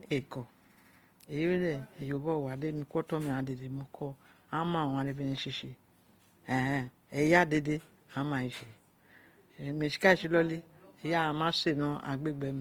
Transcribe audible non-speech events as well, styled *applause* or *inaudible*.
ee bo. Eyi we de *noise* iyo ro biri owa no demi ko oton mi ghan dede fenefene tsitse *unintelligible* eya eya dede aghan mai se, mo tsikale *noise* ni iloli eya ghan ma se negho aghan gbe gbe mi